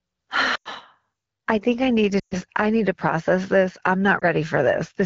I think I need to just, I need to process this. I'm not ready for this. This